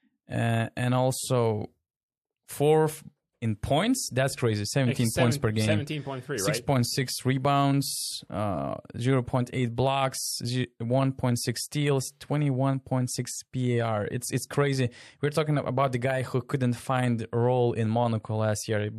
uh, and also Fourth in points. That's crazy. 17 seven, points per game. 17.3, right? 6.6 rebounds, uh, 0.8 blocks, 1.6 steals, 21.6 PIR. It's it's crazy. We're talking about the guy who couldn't find a role in Monaco last year